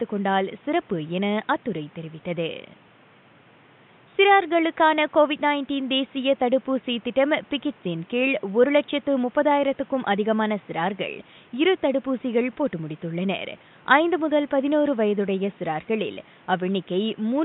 எடுத்துக்கொண்டால் சிறப்பு என அத்துறை தெரிவித்தது சிறார்களுக்கான கோவிட் நைன்டீன் தேசிய தடுப்பூசி திட்டம் பிகிட்ஸின் கீழ் ஒரு லட்சத்து முப்பதாயிரத்துக்கும் அதிகமான சிறார்கள் இரு தடுப்பூசிகள் போட்டு முடித்துள்ளனர் ஐந்து முதல் பதினோரு வயதுடைய சிறார்களில் அவ்வெண்ணிக்கை மூன்று